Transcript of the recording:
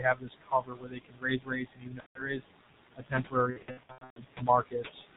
have this cover where they can raise rates, and even if is a temporary hit on the markets